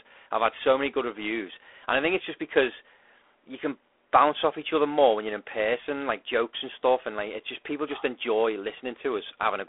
I've had so many good reviews, and I think it's just because you can bounce off each other more when you're in person, like jokes and stuff, and like it's just people just enjoy listening to us having a